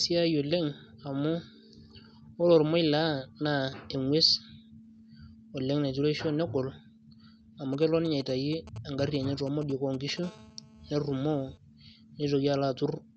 enasiai oleng' amu ore ormoilaa na eng'ues oleng' naitureusho negol, amu kelo ninye aitayu egarri enye temodioi onkishu, nerrumoo, nitoki alo atur